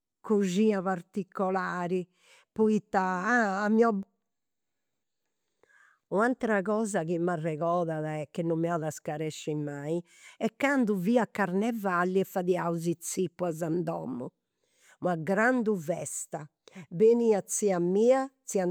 coxina particolari, poita a mio babbo. U' atera cosa chi m'arregodada e chi non m'at mai est candu fiat carnevali e fadiaus is zipulas in domu. Una grandu festa. Beniat tzia mia, tzia